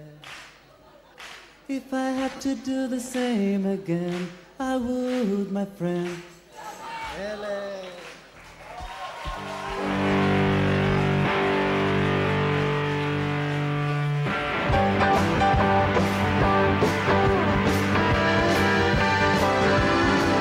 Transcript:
If I had to do the same again, I would, my friend.